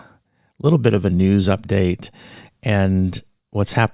little bit of a news update and what's happening